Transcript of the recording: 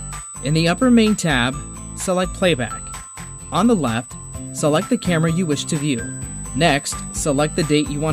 In the upper main tab, select Playback. On the left, select the camera you wish to view. Next, select the date you want